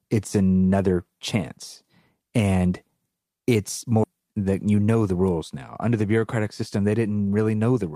it's another chance and it's more that you know the rules now. Under the bureaucratic system, they didn't really know the